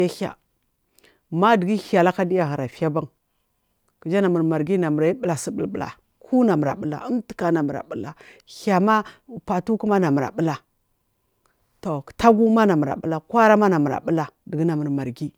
hiya maya ɗugu hiya laka duya ahura fiya ban kuja namur marghi namur abula umtuka namur aɓula hiya namur aɓula patukuma namur aɓula toh taguma namur aɓula hiya namur aɓula patukuma namur aɓula toh taguma namur aɓula kwarama namur ɓula ɗugu namur marghi